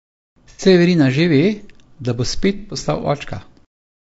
Severina že ve, da bo spet postal očka?